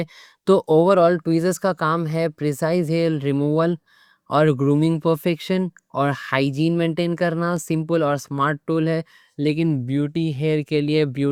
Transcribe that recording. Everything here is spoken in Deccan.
تو اوورآل ٹویزرز کا کام ہے پریسائز ہیئر ریموول اور گرومنگ پرفیکشن اور ہائیجین مینٹین کرنا، سمپل اور سمارٹ ٹول ہے لیکن بیوٹی